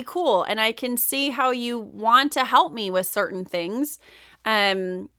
cool and I can see how you want to help me with certain things. Um,